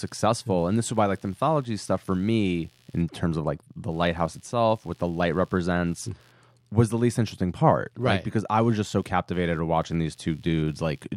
successful, and this is why like the mythology stuff for me in terms of like the lighthouse itself, what the light represents. Mm-hmm was the least interesting part, right? Like, because I was just so captivated of watching these two dudes like